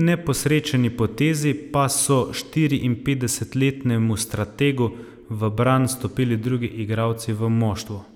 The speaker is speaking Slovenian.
neposrečeni potezi pa so štiriinpetdesetletnemu strategu v bran stopili drugi igralci v moštvu.